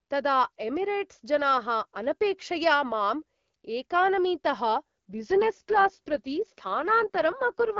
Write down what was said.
तदा एमिरेट्स्जनाः अनपेक्षया माम् एकनामीतः ब्युसिनेस्क्लास् प्रति स्थानान्तरम् अकुर्वन्।